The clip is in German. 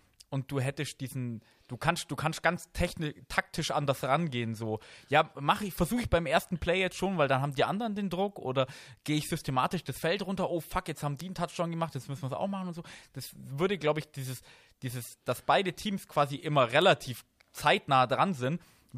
und du hättest diesen, du kannst, du kannst ganz technisch, taktisch anders rangehen, so, ja, mache ich, versuche ich beim ersten Play jetzt schon, weil dann haben die anderen den Druck oder gehe ich systematisch das Feld runter, oh fuck, jetzt haben die einen Touchdown gemacht, jetzt müssen wir es auch machen und so. Das würde, glaube ich, dieses, dieses, dass beide Teams quasi immer relativ zeitnah dran sind,